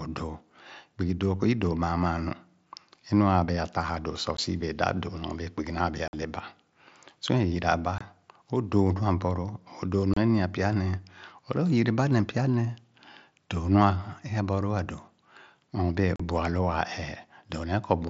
o’dóó. Kpugi dóó kɔ i dóó maa maa nu ē nu āā bēa taa a’dōō sah c’si bēē dāp dōō nu bēē kpugi naa bēē a’le ba. Sor é yiraba, o’dōō nu abɔlōō, o’dōō ne é nia pya néé. O’ro e’yereba neh pya néé, dóó nu abɔɔlóó ādō. Nɔ bēē bu alō àa ee, dōō neh kɔ bu